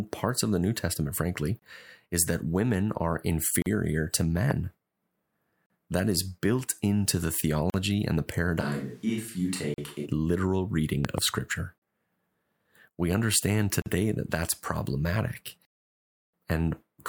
parts of the New Testament, frankly, is that women are inferior to men. That is built into the theology and the paradigm if you take a literal reading of Scripture we understand today that that's problematic. And